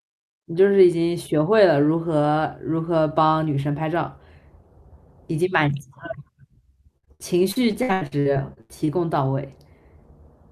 你就是已经学会了如何如何帮女生拍照，已经满级情绪价值提供到位。